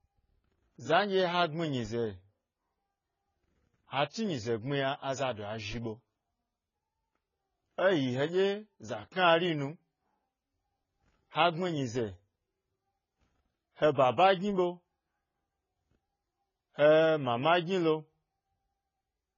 za nɗye ha gbmi nyize, ha chni nyi za gbmi yna, azado a zhi ɓo, eyi keɗye za knari num, ha gbmi nyize, he baba gni ɓe, hee mama gnilo,